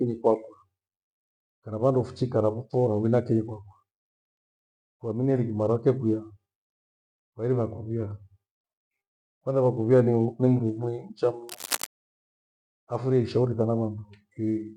vakiwikwa, kana vandu fichikaa na mfuo hawi na keyeva. Kwanini imara kekwia kwailiva kuvia, kathava kuvia ni- nimndu ifuu mcha Mungu. Afurie ishauri ikana na mndu hi-